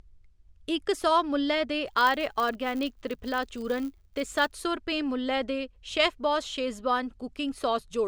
इक सौ मुल्लै दे आर्य आर्गेनिक त्रिफला चूर्ण ते सत्त सौ रपेंऽ मुल्लै दे शेफबास शेजवान कुकिंग सास